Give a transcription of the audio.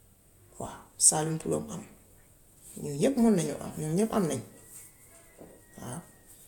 saalim kiloom am. Yooyu yépp. Ñoom ñépp am nañ, waaw,